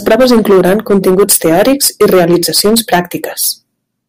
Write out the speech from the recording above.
proves inclouran continguts teòrics i realitzacions pràctiques.